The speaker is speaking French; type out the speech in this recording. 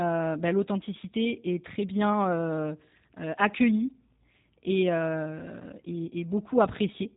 euh, bah, l'authenticité est très bien euh, euh, accueillie et, et, beaucoup appréciée.